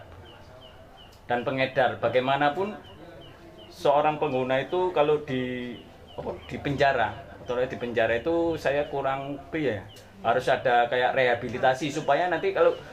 Dan pengedar bagaimanapun seorang pengguna itu kalau di apa di penjara atau di penjara itu saya kurang ya harus ada kayak rehabilitasi supaya nanti kalau